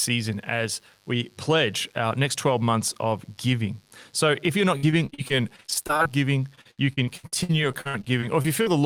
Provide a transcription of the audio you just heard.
season as we pledge our next 12 months of giving. So if you're not giving, you can start giving, you can continue your current giving, or if you feel the